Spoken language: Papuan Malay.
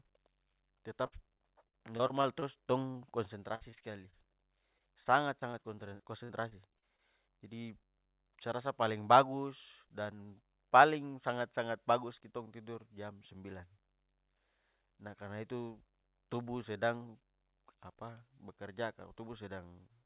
tetap normal trus tong konsentrasi skali, sangat, sangat konsentrasi. Jadi sa rasa paling bagus dan paling sangat-sangat bagus itu keting tidur jam sembilan. Nah karna itu tubuh sedang apa bekerja ka, sedang